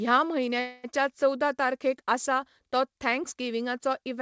ह्या म्हयन्याच्या चवदा तारखेक आसा तो थॅंक्सगीवींगाचो